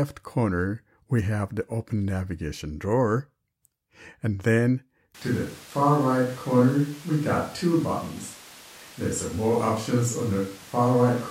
left corner, we have the open navigation drawer. And then to the far right corner, we got two buttons. There's some more options on the far right